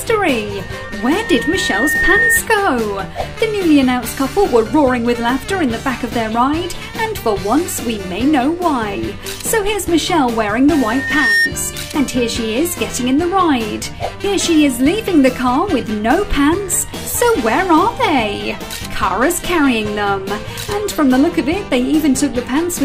mystery. Where did Michelle's pants go? The newly announced couple were roaring with laughter in the back of their ride, and for once we may know why. So here's Michelle wearing the white pants, and here she is getting in the ride. Here she is leaving the car with no pants, so where are they? Cara's carrying them. And from the look of it, they even took the pants